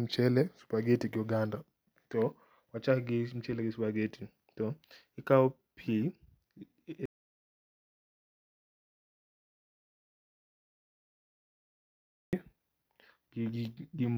mchele, spaghetti gi oganda. Wachak gi mchele gi spaghetti. Ikaw pii gi